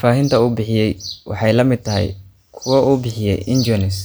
Faahfaahinta uu bixiyay waxay la mid tahay kuwa uu bixiyay Enjuanes.